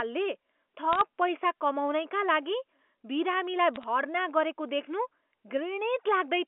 थप पैसा कमाउनैका लागि बिरामीलाई भर्ना गरेको देख्नु घृणित लाग्दैथियो।